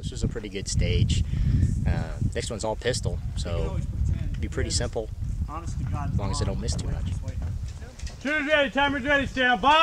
This is a pretty good stage. Uh, next one's all pistol, so be pretty simple. As long as I don't miss too much. Shooter's ready, timer's ready, stand by.